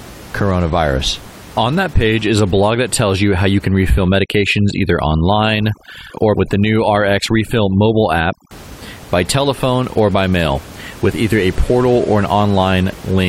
coronavirus. On that page is a blog that tells you how you can refill medications either online or with the new RX Refill mobile app, by telephone or by mail, with either a portal or an online link